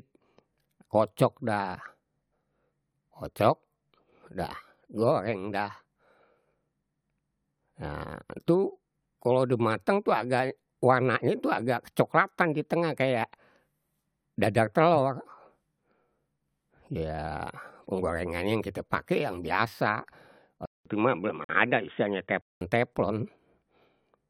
kocok dah. kocok dah, goreng dah. Nah, itu kalau udah matang tuh agak warnanye tuh agak kecoklatan di tengah, kayak dadar telor. Ya, penggorengannye yang kita pakai yang biasa, waktu itu mah belum ada istilahnye teplon teplon.